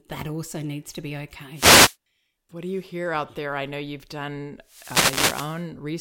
that also needs to be okay. What do you hear out there? I know you've done uh, your own